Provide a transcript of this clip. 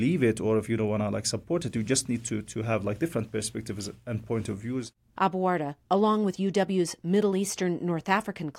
believe it or if you don't want to like support it, you just need to to have like different perspectives and point of views. Abuwarda, along with UW's Middle Eastern North African